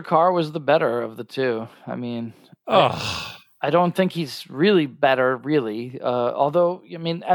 Carr was the better of the two. I mean, I, I, don't think he's really better, really. Uh, although, I mean,